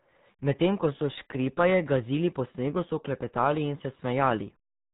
Medtem ko so škripaje gazili po snegu, so klepetali in se smejali.